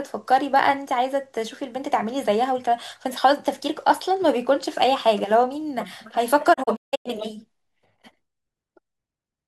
تفكري بقى ان انتي عايزه تشوفي البنت تعملي زيها والكلام فانتي خلاص تفكيرك اصلا ما بيكونش في اي حاجه لو مين هيفكر هو متضايق من ايه